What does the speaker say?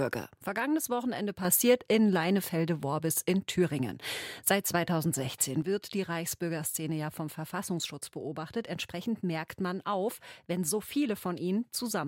Vergangenes Wochenende passiert in Leinefelde-Worbis in Thüringen. Seit 2016 wird die Reichsbürgerszene ja vom Verfassungsschutz beobachtet. Entsprechend merkt man auf, wenn so viele von ihnen